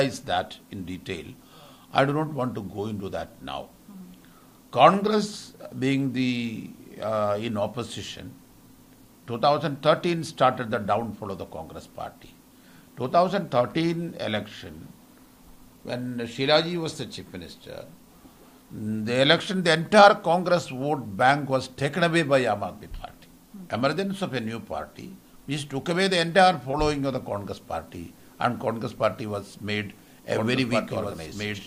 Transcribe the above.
that in detail, I do not want to go into that now. Congress being the uh, in opposition, 2013 started the downfall of the Congress party. 2013 election, when Shiraji was the chief minister, the election, the entire Congress vote bank was taken away by Aam Aadmi party. Emergence of a new party which took away the entire following of the Congress party, and Congress party was made a very weak organization.